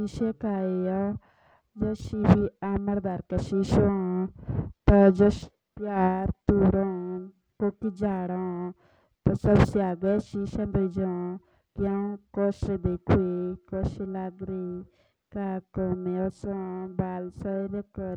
आम्मारे डार्के जो शिशो हम्म। तो जब आमे कोकी शादी या कोई जौ ह तो अपुक शीश दे यहां कोरी आपु तयार होन। ताकी आमे आचे देकुले।